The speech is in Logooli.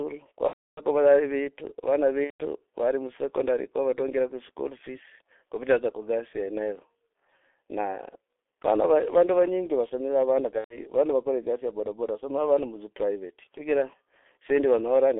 kwankanyaka vayai vetu vana vetu vari musecondary. kwavatungirako school fees kuvita dzo kugasi yeneyo na va vandu vanyingi vasomidza vana kari vandu vakora egas ya bodaboda vasomya wana mu de private chigira dzisendi vanyora